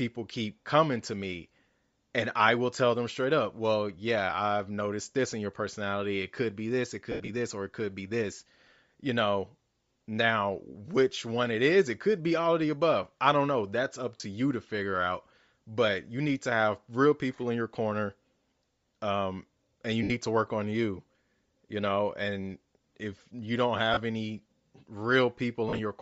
people keep coming to me?" and I will tell them straight up, well, yeah, I've noticed this in your personality. It could be this, it could be this, or it could be this. You know, now which one it is, it could be all of the above. I don't know. That's up to you to figure out. But you need to have real people in your corner. Um, and you need to work on you, you know, and if you don't have any real people in your